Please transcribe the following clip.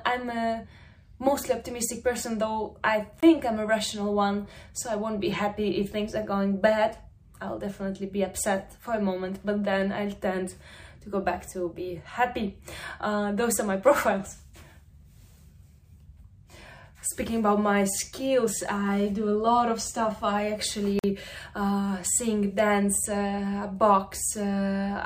I'm a mostly optimistic person though I think I'm a rational one so I won't be happy if things are going bad I'll definitely be upset for a moment but then I'll tend to go back to be happy uh, those are my profiles speaking about my skills I do a lot of stuff I actually uh, sing dance uh, box uh,